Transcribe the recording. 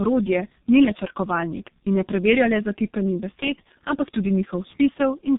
Orodje ni le črkovalnik in ne preverja le zatipkanih besed, ampak tudi njihov smisel in